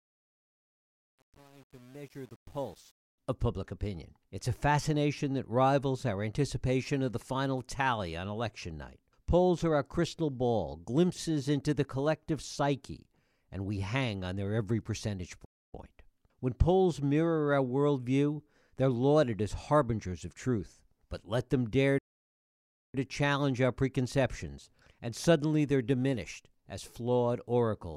by polling and trying to measure the pulse of public opinion. It's a fascination that rivals our anticipation of the final tally on election night. Polls are our crystal ball, glimpses into the collective psyche, and we hang on their every percentage point. When polls mirror our worldview, they're lauded as harbingers of truth. But let them dare to challenge our preconceptions, and suddenly they're diminished as flawed oracles